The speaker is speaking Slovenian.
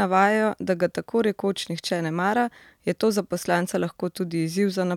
navajajo, da ga tako rekoč nihče ne mara, je to za poslanca lahko tudi izziv za